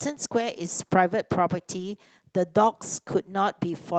Square is private property the dogs could not be